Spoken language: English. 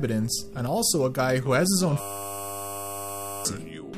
inhabitants, and also a guy who has his own currency.